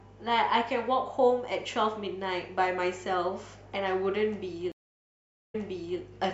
like I can walk home at twelve midnight by myself and I wouldn't be